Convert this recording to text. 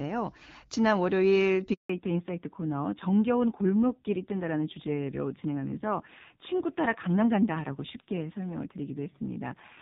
하는데요. 지난 월요일 빅데이터 인사이트 코너 정겨운 골목길이 뜬다라는 주제로 진행하면서 친구 따라 강남 간다라고 쉽게 설명을 드리기도 했습니다.